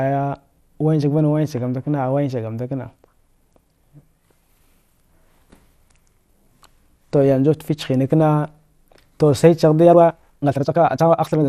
aya wasiga na wasiga nda kena, nise nda kena. To yanzu fte fici hina kena sa saya chigha da yerwa a thra ciha, a thra